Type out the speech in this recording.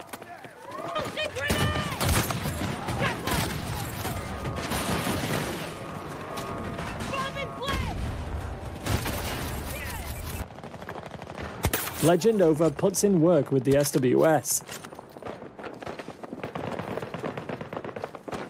Legend Over puts in work with the SWS.